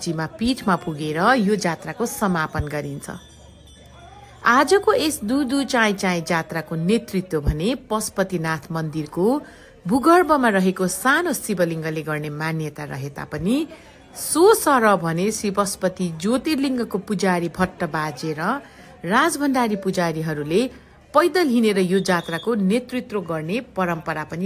अजीमा पीठमा पुगेर यो जात्राको समापन गरिन्छ आजको यस दु दु चाँ चाँ जात्राको नेतृत्व भने पशुपतिनाथ मन्दिरको भूगर्भमा रहेको सानो शिवलिङ्गले गर्ने मान्यता रहे तापनि सो सर भने श्री पशुपति ज्योतिर्लिङ्गको पुजारी भट्ट बाजेर राजभण्डारी पुजारीहरूले पैदल हिँडेर यो जात्राको नेतृत्व गर्ने परम्परा पनि